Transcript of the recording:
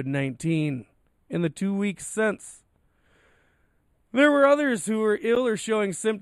19 in the two weeks since. There were others who were ill or showing symptoms